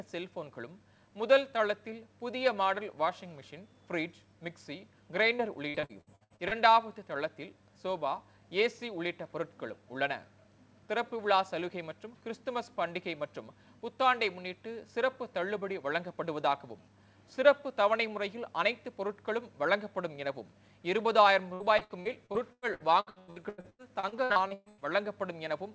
செல்போன்களும் முதல் தளத்தில் புதிய model washing machine fridge mixie grinder உள்ளிட்டவையும் இரண்டாவது தளத்தில் சோபா ஏசி உள்ளிட்ட பொருட்களும் உள்ளன திறப்பு விழா சலுகை மற்றும் கிறிஸ்துமஸ் பண்டிகை மற்றும் புத்தாண்டை முன்னிட்டு சிறப்பு தள்ளுபடி வழங்கப்படுவதாகவும் சிறப்பு தவணை முறையில் அனைத்து பொருட்களும் வழங்கப்படும் எனவும் இருபதாயிரம் ரூபாய்க்கு மேல் பொருட்கள் வாங்குபவர்களுக்கு தங்க நாணயம் வழங்கப்படும் எனவும்